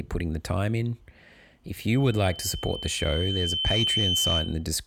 putting the time in. If you would like to support the show, there's a Patreon site in the